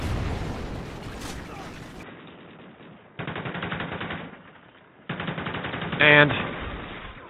And